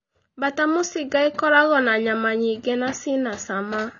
Bata mũcinga ĩkoragwo na nyama nyingĩ na ci na cama